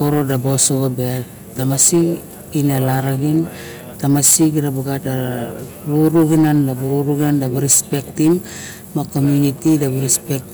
koro sosoxo dek ma tamasik ina la raxin tamasik ra vunuru nan moxo respectim ma kominity dibu respectim